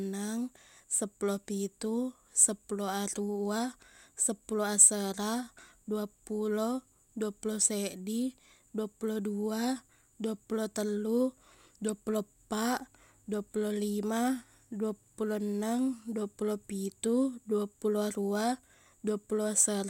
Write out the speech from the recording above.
enneng seppulo pitu seppulo aruwa seppulo asera duappulo duappulo seddi duappulo dua duappulo tellu duappulo eppaq duappulo lima duappulo enneng duappulo pitu duappulo aruwa duappulo asera